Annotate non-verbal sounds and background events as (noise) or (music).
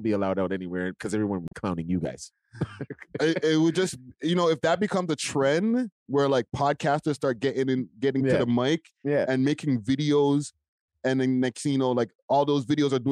be allowed out anywhere because everyone will clowning you guys. (laughs) it, it, would just, you know, if that becomes a trend where like podcasters start getting in, getting yeah. to the mic, yeah. and making videos and then next thing you know, like all those videos are doing